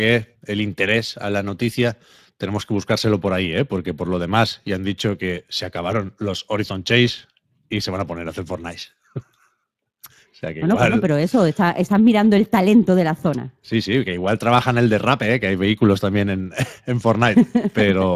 que el interés a la noticia tenemos que buscárselo por ahí, ¿eh? porque por lo demás ya han dicho que se acabaron los Horizon Chase y se van a poner a hacer Fortnite bueno, pero eso, están mirando el talento de la zona. Sí, sí, que igual trabajan el derrape, ¿eh? que hay vehículos también en, en Fortnite, pero